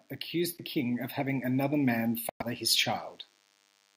accused the king of having another man father his child.